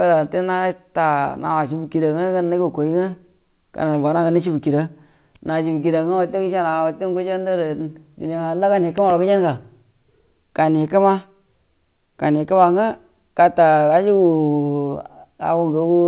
kəradə nau ashubu kida nga gaunai gokori nga gənanə bana nga nushubu kida nashubu kida nga ute gəshauuga ute ngo jandə ada duniya ngə halla gau hikəmaro gəjauga gan hikima gan hikima nga gata gajugu ago ngagu